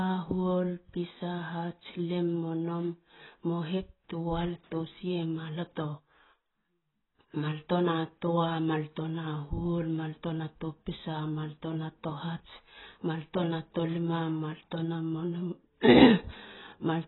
huol. pisa. hats. lim. nom. mohit. tual. tosie. maloto. maloto na tua,. maloto na huol. maloto na topisa. maloto na tohats. maloto na tolima. maloto na tonom. maloto